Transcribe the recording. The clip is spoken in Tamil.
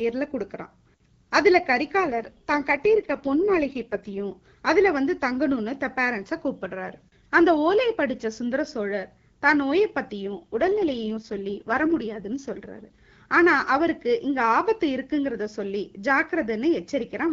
நேரில் கொடுக்குறான் அதில் கரிகாலர் தான் கட்டியிருக்க பொன் மாளிகை பற்றியும் அதில் வந்து தங்கணும்னு த பேரண்ட்ஸை கூப்பிடுறாரு அந்த ஓலையை படித்த சுந்தர சோழர் தான் நோயை பற்றியும் உடல்நிலையையும் சொல்லி வர முடியாதுன்னு சொல்கிறாரு ஆனால் அவருக்கு இங்கே ஆபத்து இருக்குங்கிறத சொல்லி ஜாக்கிரதைன்னு எச்சரிக்கிறான்